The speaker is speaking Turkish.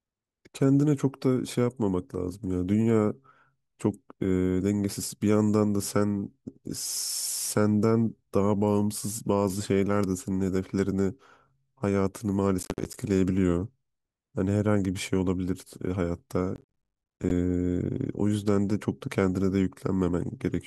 Kendine çok da şey yapmamak lazım ya. Dünya Çok e, dengesiz. Bir yandan da sen senden daha bağımsız bazı şeyler de senin hedeflerini, hayatını maalesef etkileyebiliyor. Hani herhangi bir şey olabilir e, hayatta. E, o yüzden de çok da kendine de yüklenmemen gerekiyor